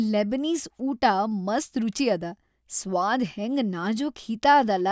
Lebanese ಊಟ ಮಸ್ತ್‌ ರುಚಿ ಅದ, ಸ್ವಾದ್ ಹೆಂಗ ನಾಜೂಕ್‌ ಹಿತಾ ಅದಲಾ.